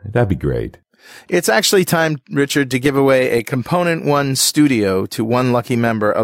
That'd be great. It's actually time, Richard, to give away a Component One studio to one lucky member of